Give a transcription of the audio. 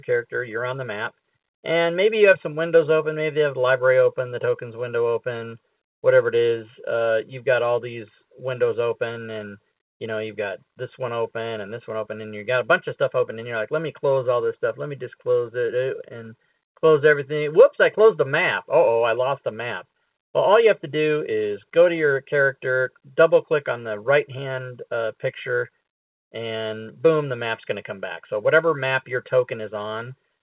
character. You're on the map. And maybe you have some windows open. Maybe you have the library open, the tokens window open whatever it is, uh, you've got all these windows open and you know you've got this one open and this one open and you got a bunch of stuff open and you're like, let me close all this stuff, let me just close it uh, and close everything. Whoops, I closed the map. Uh oh, I lost the map. Well, all you have to do is go to your character, double click on the right hand uh, picture, and boom, the map's going to come back. So whatever map your token is on,